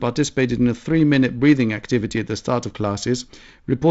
participated in a three minute breathing activity at the start of classes reported